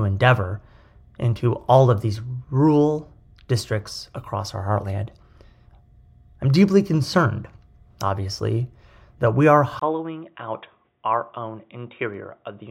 endeavor into all of these rural districts across our heartland. I'm deeply concerned, obviously, that we are hollowing out our own interior of the